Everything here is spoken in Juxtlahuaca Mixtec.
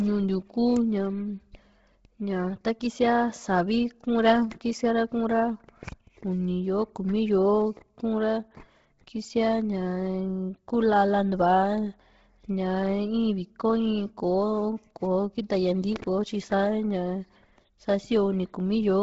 ñuu ntiu ku´ña ña ta kisia savi ku´ra kisia ra ku´ra uni yó´o kumi yó´o kuu´n ra kisia ñaa kuu la+lantua ñaa in viko in kò´o kò´o kiya niantíí kò´o tyi sa ña sa sioo uni kumi yó´o